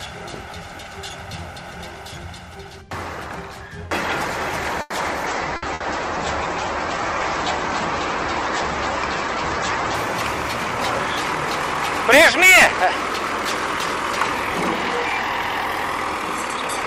Прижми!